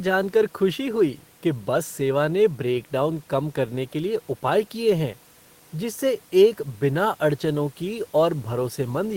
जानकर खुशी हुई कि बस सेवा ने ब्रेकडाउन कम करने के लिए उपाय किए हैं, जिससे एक बिना अड़चनों की और भरोसेमंद